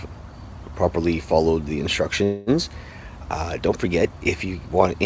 properly followed the instructions uh, don't forget if you want